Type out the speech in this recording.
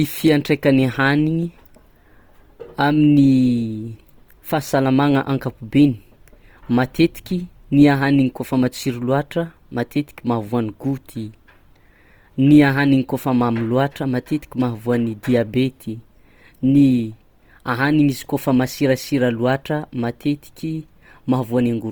fiantraikan'ny ahanigny amin'ny fahasalamagna ankapobeny: matetiky ny ahanigny koafa matsiro loatra matetiky mahavoan'ny goty, ny ahanigny koafa mamy loatra matetiky mahavoan'ny diabety, ny ahanigny izy koafa masirasira loatra matetiky mahavoan'ny